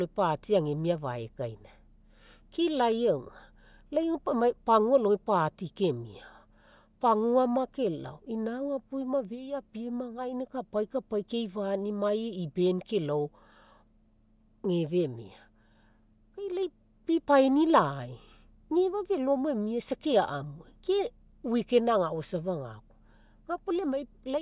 party agemia afaekaina. Ke lai auga lai auga pau emai party kemia, paguama kelao inaubui ma fei apie ma gaina kapai kapai keifani mai e'i band kelao, gefa emia. Kai lai pipaini lai gefa felo mo emia isa keamue, ke weekend agao safa ga koa ga puo lai